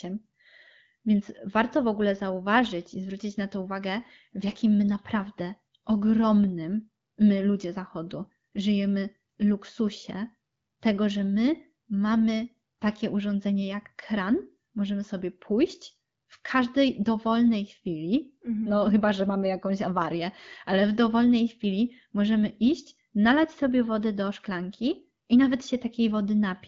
Więc warto w ogóle zauważyć i zwrócić na to uwagę, w jakim my naprawdę ogromnym, my ludzie Zachodu, żyjemy luksusie tego, że my mamy takie urządzenie jak kran, możemy sobie pójść, w każdej dowolnej chwili, mhm. no chyba, że mamy jakąś awarię, ale w dowolnej chwili możemy iść, nalać sobie wody do szklanki i nawet się takiej wody napić.